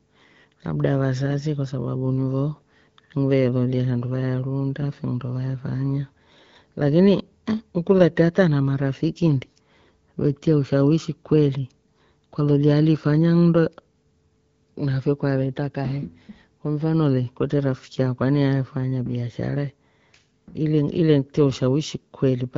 labda vazazi kwa sababu nivo nvelolya shandu vae ruunda finndo vaefanya lakini eh- kulaatre hata na marafiki ndi we tia ushawishi kweli kwalolya alifanya nndo nafe kwave taka he kwa mfano le kwetre rafiki akwa naefanya biashara ilentia ushawishi kweli